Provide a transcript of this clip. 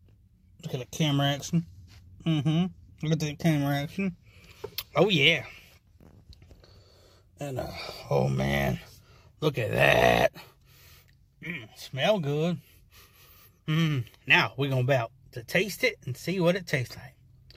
Look at the camera action. Mm-hmm. Look at the camera action. Oh, yeah. And, uh, oh, man. Look at that. Mm, smell good. Mm. Now, we're going to about to taste it and see what it tastes like.